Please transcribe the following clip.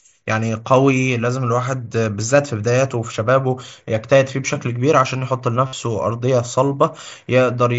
يعني قوي لازم الواحد آه، بالذات في بداياته وفي شبابه يجتهد فيه بشكل كبير عشان يحط لنفسه أرضية صلبة يقدر